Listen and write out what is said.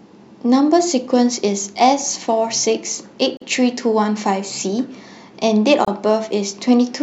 Number sequence IS S four six eight three two one five C and Date of birth IS twenty two